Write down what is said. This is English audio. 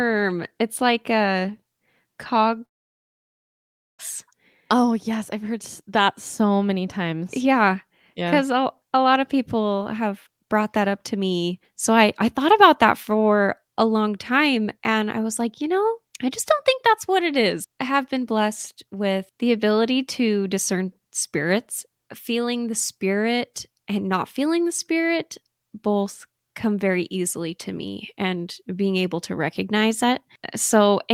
term. It's like a cog dissonance. Oh yes, I've heard that so many times. Yeah, because yeah. a, a lot of people have brought that up to me. So I I thought about that for a long time, and I was like, you know, I just don't think that's what it is. I have been blessed with the ability to discern spirits, feeling the spirit and not feeling the spirit both come very easily to me and being able to recognize that. So